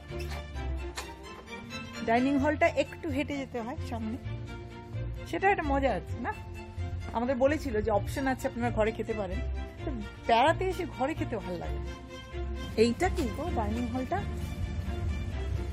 dining হলটা একটু হেঁটে যেতে হয় সামনে সেটা একটা মজা আছে না আমাদের বলেছিল যে অপশন আছে আপনারা ঘরে খেতে পারেন তো বেড়াতে এসে ঘরে খেতে ভালো লাগে এইটা কিন্তু ডাইনিং হলটা